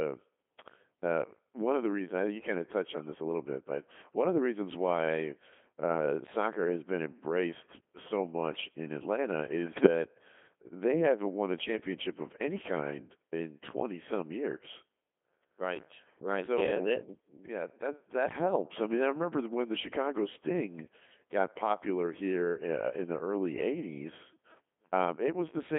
uh, one of the reasons you kind of touched on this a little bit, but one of the reasons why uh, soccer has been embraced so much in Atlanta is that they haven't won a championship of any kind in twenty some years. Right. Right. So yeah that, yeah, that that helps. I mean, I remember when the Chicago Sting got popular here uh, in the early 80s, um, it was the same